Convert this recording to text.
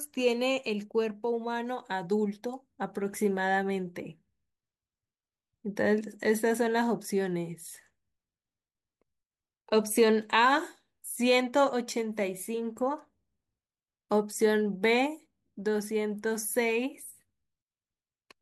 tiene el cuerpo humano adulto aproximadamente? Entonces, estas son las opciones. Opción A, 185. Opción B, 206.